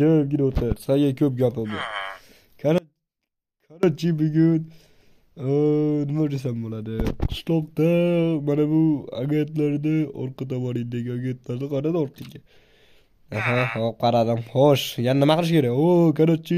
jimgina o'tir sanga ko'p gapim yo'q qara qarachi bugun nima desam bo'ladi qishloqda mana bu agentlarni orqa tomoningdagi agentlarni qarada orqaga aha hop qaradim xo'sh yana nima qilish kerak o короче